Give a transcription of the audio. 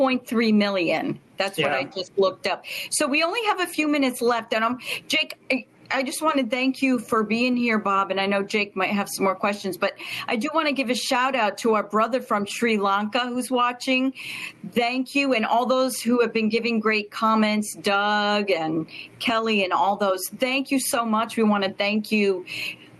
2.3 million. That's yeah. what I just looked up. So we only have a few minutes left, and I'm Jake. I just want to thank you for being here, Bob. And I know Jake might have some more questions, but I do want to give a shout out to our brother from Sri Lanka who's watching. Thank you. And all those who have been giving great comments, Doug and Kelly and all those. Thank you so much. We want to thank you